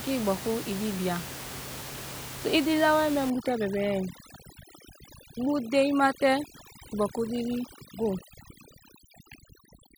piki ibioku ibibia. So i diri wari me mute bebe bu dein ma te ibioku diri go.